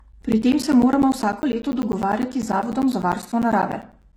Pri tem se moramo vsako leto dogovarjati z Zavodom za varstvo narave.